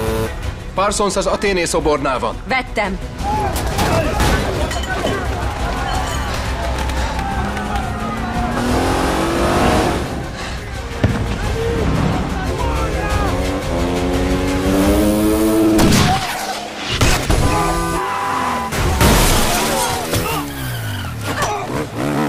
Parsons az Aténé szobornál van. Vettem.